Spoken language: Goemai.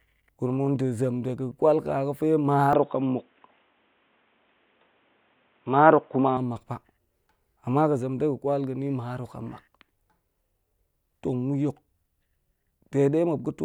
gurum en zem dega̱n kwal ka ga̱fe maar hok dok a muk, maar hok kuma a makba amma ga̱ zem dega̱n kwal ga̱ni maar hok a mmak. Tong ma̱ too de muep ga̱